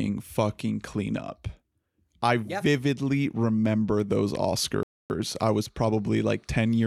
fucking clean up. I yep. vividly remember those Oscars. I was probably like 10